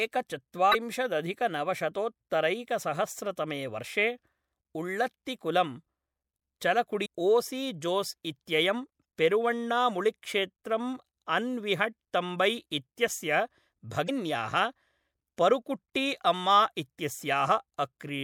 एकचत्वारिंशदधिकनवशतोत्तरैकसहस्रतमे वर्षे, उळ्ळत्तिकुलम्, चलकुडीतः O C Jose इत्ययं पेरुवण्णामुळिक्षेत्रम् अविन्हट्तम्बै इत्यस्य भगिन्याः परुकुट्टीअम्मा इत्यस्याः अक्रीणात्।